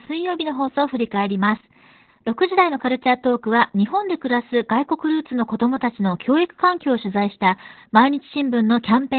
水曜日の放送を振り返ります6時台のカルチャートークは日本で暮らす外国ルーツの子どもたちの教育環境を取材した毎日新聞のキャンペ